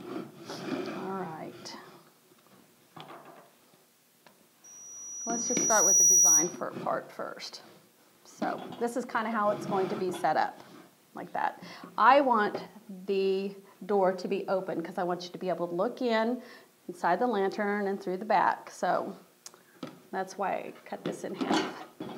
all right. Let's just start with the design for part first. So this is kind of how it's going to be set up, like that. I want the door to be open because I want you to be able to look in inside the lantern and through the back. So that's why I cut this in half.